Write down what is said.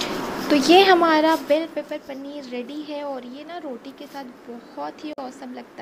तो ये हमारा बेल पेपर पनीर रेडी है और ये ना रोटी के साथ बहुत ही औसम लगता